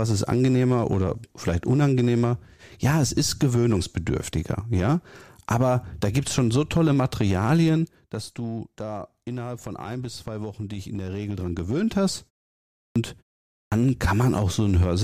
was ist angenehmer oder vielleicht unangenehmer, ja, es ist gewöhnungsbedürftiger, ja. Aber da gibt's schon so tolle Materialien, dass du da innerhalb von ein bis zwei Wochen dich in der Regel dran gewöhnt hast und dann kann man auch so ein